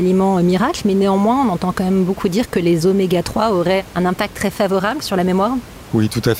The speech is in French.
d'aliments euh, miracles, mais néanmoins, on entend quand même beaucoup dire que les oméga 3 auraient un impact très favorable sur la mémoire. Oui, tout à fait.